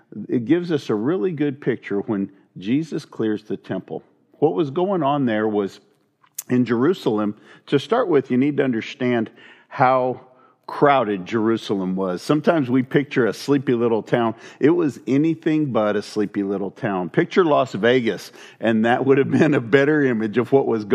it gives us a really good picture when Jesus clears the temple. What was going on there was in Jerusalem, to start with, you need to understand how crowded Jerusalem was. Sometimes we picture a sleepy little town. It was anything but a sleepy little town. Picture Las Vegas, and that would have been a better image of what was